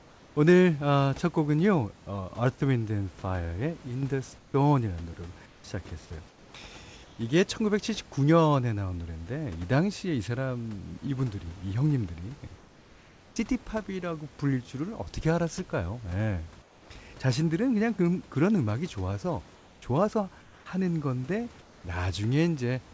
오늘 아, 첫 곡은요. 어, Earth, Wind and Fire의 In the Stone이라는 노래로 시작했어요. 이게 1979년에 나온 노래인데 이 당시에 이 사람 이분들이 이 형님들이 시티팝이라고 불릴 줄을 어떻게 알았을까요? 예. 자신들은 그냥 그, 그런 음악이 좋아서 좋아서 하는 건데 나중에 이제